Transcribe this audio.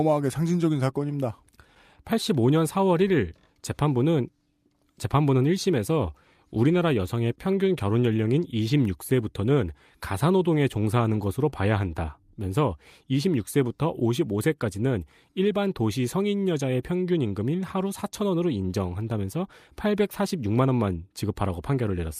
어마어마하게 상징적인 사건입니다. 85년 4월 1일 재판부는 재판부는 1심에서 우리나라 여성의 평균 결혼 연령인 26세부터는 가사노동에 종사하는 것으로 봐야 한다. 면서 26세부터 55세까지는 일반 도시 성인 여자의 평균 임금인 하루 4천원으로 인정한다면서 846만원만 지급하라고 판결을